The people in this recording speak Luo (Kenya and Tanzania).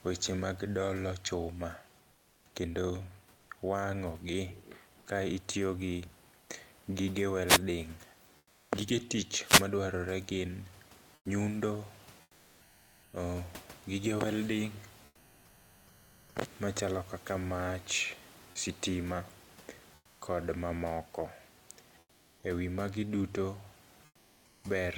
weche mag dolo chuma, kendo wang'ogi ka itiyogi gige welding, gige tich madwarore gin nyundo, gige welding machalo kaka mach, sitima kod mamoko. E wi magi duto, ber